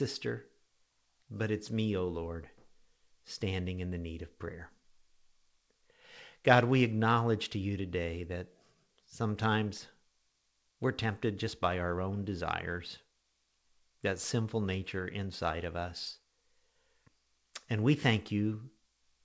sister, but it's me, O Lord, standing in the need of prayer. God, we acknowledge to you today that sometimes we're tempted just by our own desires, that sinful nature inside of us. And we thank you